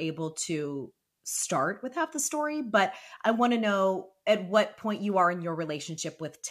able to start with half the story but I want to know at what point you are in your relationship with